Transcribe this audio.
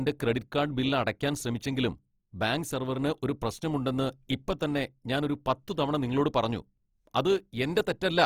എന്റെ credit card bill അടയ്ക്കാൻ ശ്രമിച്ചെങ്കിലും ബാങ്ക് സെർവറിന് ഒരു പ്രശ്നമുണ്ടെന്ന് ഇപ്പത്തന്നെ ഞാൻ ഒരു പത്ത് തവണ നിങ്ങളോട് പറഞ്ഞു. അത് എന്റെ തെറ്റല്ല!